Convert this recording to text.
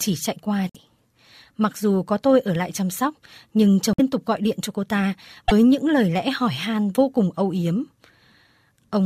chỉ chạy qua Mặc dù có tôi ở lại chăm sóc, nhưng chồng liên tục gọi điện cho cô ta với những lời lẽ hỏi han vô cùng âu yếm. Ông